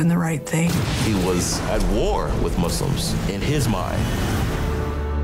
the right thing. He was at war with Muslims in his mind.